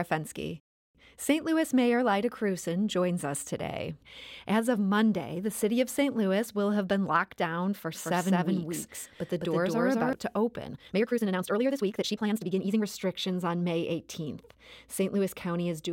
Fenske. St. Louis Mayor Lyda Krewson joins us today. As of Monday, the city of St. Louis will have been locked down for seven weeks, but the doors are about to open. Mayor Krewson announced earlier this week that she plans to begin easing restrictions on May 18th. St. Louis County is